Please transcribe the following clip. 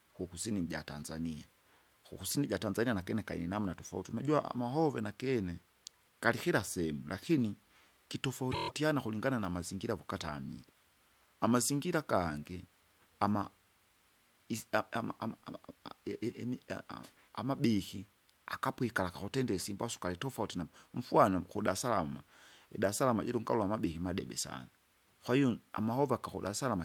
kukusini jatanzania. Kukusini ja Tanzania nakene kail namna tofauti, unajua amahove nakene, galikila semu, lakini, kitofautiana kulingana na amazingira kukatamwe, amazingira gangi, ama- isi- e- ama- ama- ama- ama- ae- i- i- imi- ea- amabihi, akapwikala kahutendele isimba usu kalitofauti na mfwano kudasalama. Idasalama jiunkalola amabihi madebe sana, kwahiyo amahovaka kudasalama